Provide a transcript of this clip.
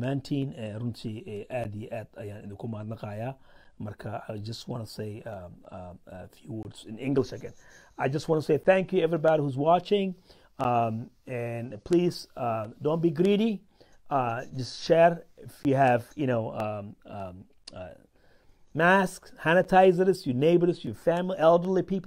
dhammaantiin eh, runtii eh, aad iyo aad ayaan idinku mahadnaqayaa marka i just want to say um, uh, a few words in english again i just want to say thank you everybody who's watching um, and please uh, don't be greedy uh, just share if you have you know um, um uh, masks sanitizers your neighbors your family elderly people